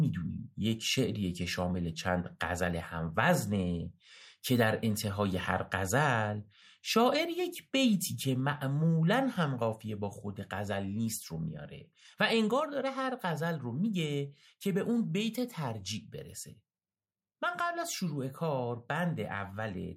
میدونیم یک شعریه که شامل چند غزل هم وزنه که در انتهای هر غزل شاعر یک بیتی که معمولا هم قافیه با خود غزل نیست رو میاره و انگار داره هر غزل رو میگه که به اون بیت ترجیب برسه من قبل از شروع کار بند اول